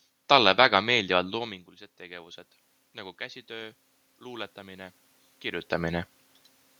Talle väga meeldivad loomingulised tegevused, nagu käsitöö, luuletamine, kirjutamine.